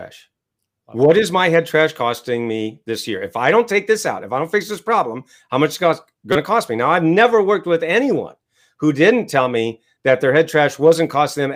trash. What is my head trash costing me this year? If I don't take this out, if I don't fix this problem, how much is going to cost me? Now, I've never worked with anyone who didn't tell me that their head trash wasn't costing them